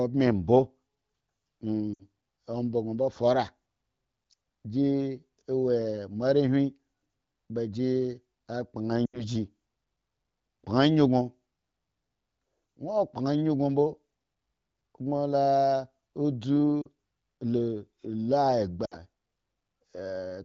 embi mbo amba gon ambo ofara morehwinba ji kpau ayun ji kpan yun gon won kpan yun gon mbo gun la dzu lu egbu